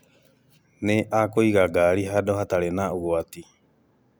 Nĩ akũiga ngari hadũ hatarĩ na ũgwati